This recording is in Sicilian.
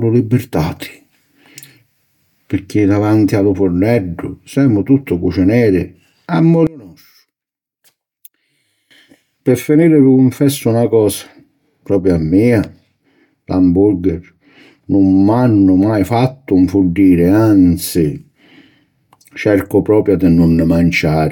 libirtati, picchì davanti a lu furneddu, semu tutti cucineri a modu nostru. Pi finiri vi cunfessu na cosa: propiu a mia l'ambùrgheri nun m'hannu mai fattu nfuddiri; anzi, cercu propiu di nun nni manciari.